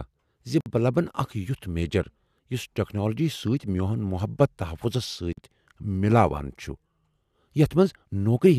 زِ بہٕ لبن اکھ یُتھ میجر یُس ٹیکنالوجی سۭتۍ میون محبت تحفظس سۭتۍ مِلاوان چُھ ، یتھ منز نوکری